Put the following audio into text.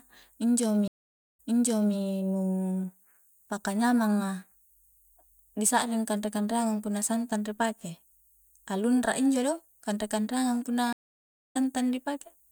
injo mi nu paka nyamang a disa'ring kanre-kanreanagan a punna santang ri pake a lunra injo do kanre-kanreangang punna santang ni pake